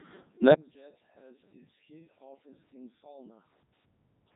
NextJet has its head office in Solna.